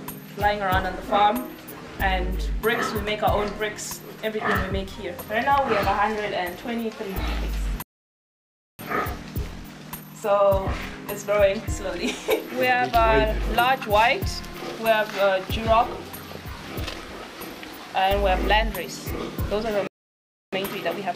lying around on the farm. And bricks, we make our own bricks, everything we make here. Right now we have 123 bricks. So it's growing slowly. we have a large white, we have a duroc, and we have landrace. Those are the main three that we have